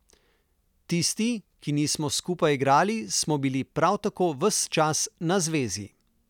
Tisti, ki nismo skupaj igrali, smo bili prav tako ves čas na zvezi.